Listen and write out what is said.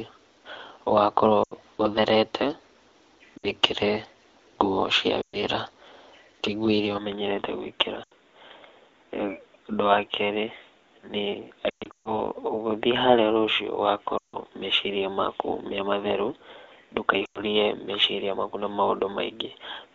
Ũgakorwo ũtherete, wĩkĩre nguo cia wĩra, ti nguo iria ũmenyerete gwĩkĩra. Ũndũ wa kerĩ, nĩ angĩkorwo, ũgĩthiĩ harĩa rũciũ ũgakorwo meciria maku me matheru, ndũkaihũrie meciria maku na maũndũ maingĩ.